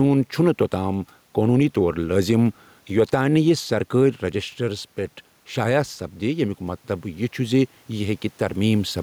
قونوٗن چُھنہٕ توٚتام قوٛنوٗنی طور لٲزِم یوٚتام نہٕ یہٕ سرکٲرۍ رجِسٹرسپٮ۪ٹھ شایع سپدِ، ییٚمِیُک مَطلَب یہِ چُھ زِ یہِ ہیٚكہِ ترمیم